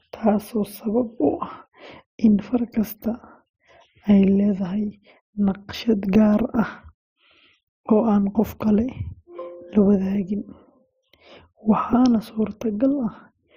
taasoo sabab u ah in far kastaa leeyahay naqshad gaar ah oo aan qof kale la wadaagin, waxaana suurtagal ah